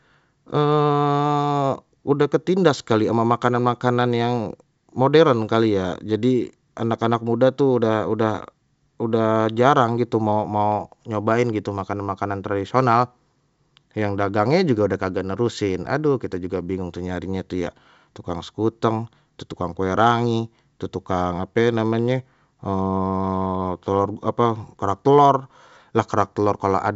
udah ketindas kali ama makanan-makanan yang modern kali ya, jadi anak-anak muda tuh udah udah udah jarang gitu mau mau nyobain gitu makan makanan tradisional, yang dagangnya juga udah kagak nerusin aduh kita juga bingung tuh nyarinya tu ya rukang sekuteng, tu tukang kue rangi, tu tukang ape namenye kerak telor ah kerak telor kalau ada